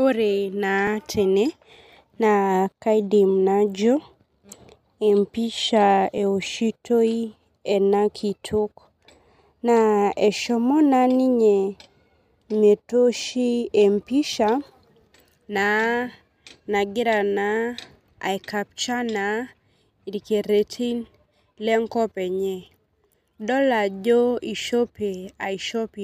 Ore naa tene naa kaidim najo empisha eeoshiyoi ena kitoko naa eshomo naa ninye metooshinempisha naa nagira akapcha orkereti lenkop enye idolita naa ajo eishope